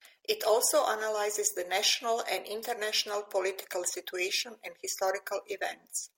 It also analyzes the national and international political situation and historical events.